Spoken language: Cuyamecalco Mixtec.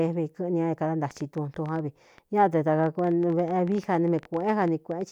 mi kɨ̄ꞌɨn ña é kādá ntachi tuntun ján vi ñáꞌa te a avꞌ vií ja ne mi kuēꞌén jani kueꞌén